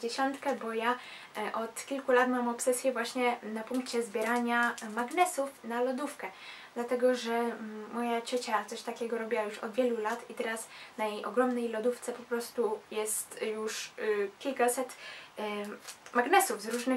dziesiątkę, bo ja e, od kilku lat mam obsesję właśnie na punkcie zbierania magnesów na lodówkę dlatego że mm, moja ciocia coś takiego robiła już od wielu lat i teraz na jej ogromnej lodówce po prostu jest już y, kilkaset y, magnesów z różnych